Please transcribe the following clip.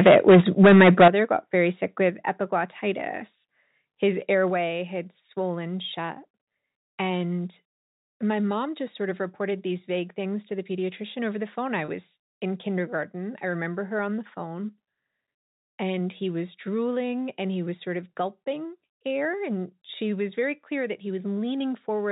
of it was when my brother got very sick with epiglottitis. His airway had swollen shut. And my mom just sort of reported these vague things to the pediatrician over the phone. I was in kindergarten. I remember her on the phone. And he was drooling and he was sort of gulping air. And she was very clear that he was leaning forward